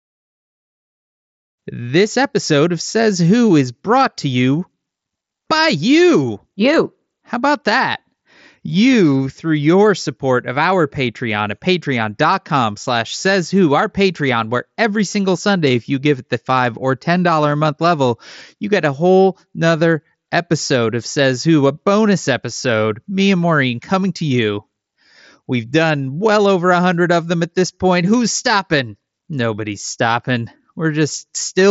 This episode of Says Who is brought to you by you. You. How about that? You, through your support of our Patreon at patreon.com slash says who, our Patreon, where every single Sunday, if you give it the five or ten dollar a month level, you get a whole nother episode of Says Who, a bonus episode, me and Maureen coming to you. We've done well over a hundred of them at this point. Who's stopping? Nobody's stopping. We're just still